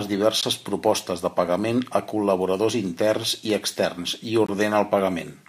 diverses propostes de pagament a col·laboradors interns i externs i ordena el pagament.